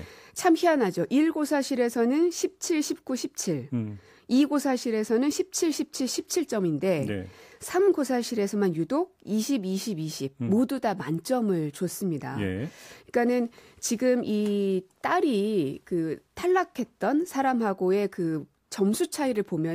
참 희한하죠. 1 고사실에서는 17, 19, 17. 음. 2 고사실에서는 17, 17, 17점인데 네. 3 고사실에서만 유독 20, 20, 20 음. 모두 다 만점을 줬습니다. 예. 그러니까는 지금 이 딸이 그 탈락했던 사람하고의 그 점수 차이를 보면